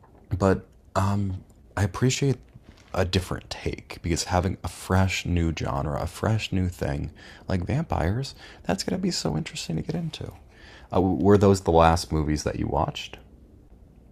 but um, I appreciate a different take because having a fresh new genre, a fresh new thing like vampires, that's going to be so interesting to get into. Uh, were those the last movies that you watched?